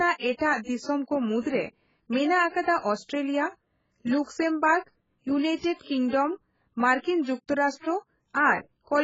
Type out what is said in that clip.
ᱟᱱᱟᱜ ᱮᱴᱟᱜ ᱫᱤᱥᱚᱢ ᱠᱚ ᱢᱩᱫᱽᱨᱮ ᱢᱮᱱᱟᱜ ᱟᱠᱟᱫᱟ ᱚᱥᱴᱨᱮᱞᱤᱭᱟ, ᱞᱩᱠᱥᱮᱢᱵᱟᱨᱜ, ᱭᱩᱱᱟᱤᱴᱮᱰ ᱠᱤᱸᱜᱰᱚᱢ, ᱢᱟᱨᱠᱤᱱ ᱡᱩᱠᱛᱚ ᱨᱟᱥᱴᱨᱚ ᱟᱨ